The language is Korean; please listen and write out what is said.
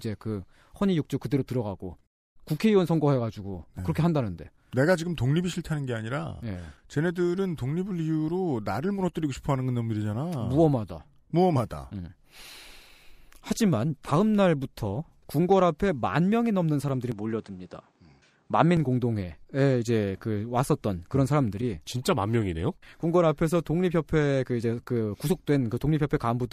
이제 그 허니 육조 그대로 들어가고 국회의원 선거해가지고 네. 그렇게 한다는데. 내가 지금 독립이 싫다는 게 아니라 네. 쟤네들은 독립을 이유로 나를 무너뜨리고 싶어하는 놈들이잖아. 무엄하다. 무엄하다. 네. 하지만 다음 날부터 궁궐 앞에 만 명이 넘는 사람들이 몰려듭니다. 만민 공동회에 이제 그 왔었던 그런 사람들이 진짜 만 명이네요. 궁궐 앞에서 독립협회 그 이제 그 구속된 그 독립협회 간부들의